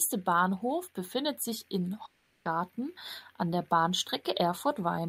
Bahnhof befindet sich in Hopfgarten an der Bahnstrecke Erfurt–Weimar.